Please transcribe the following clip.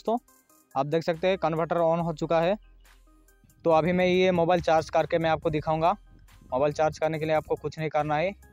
दोस्तों आप देख सकते हैं कन्वर्टर ऑन हो चुका है तो अभी मैं ये मोबाइल चार्ज करके मैं आपको दिखाऊंगा मोबाइल चार्ज करने के लिए आपको कुछ नहीं करना है